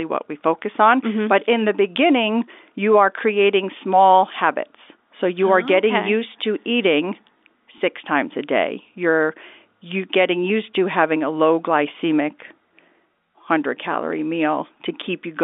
what we focus on. Mm-hmm. But in the beginning, you are creating small habits. So you are oh, okay. getting used to eating six times a day. You're you getting used to having a low glycemic 100 calorie meal to keep you